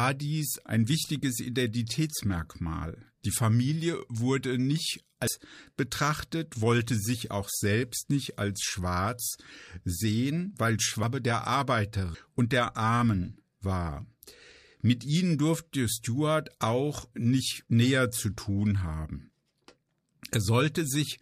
dies ein wichtiges Identitätsmerkmal. Die Familie wurde nicht als betrachtet, wollte sich auch selbst nicht als schwarz sehen, weil schwarz Farbe der Arbeiterinnen und der Armen war. Mit ihnen durfte Stuart auch nicht näher zu tun haben. Er sollte sich